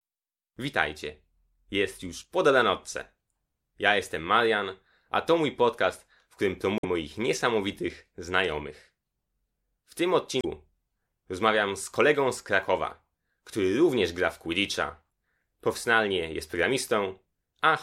Witajcie. Jest już po dadanocce. Ja jestem Marian, a to mój podcast, w którym promuję moich niesamowitych znajomych. W tym odcinku rozmawiam z kolegą z Krakowa, który również gra w Quidditcha. Profesjonalnie jest programistą, a